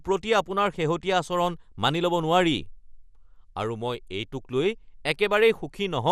প্ৰতি আপোনাৰ শেহতীয়া আচৰণ মানি ল'ব নোৱাৰি আৰু মই এইটোক লৈ একেবাৰেই সুখী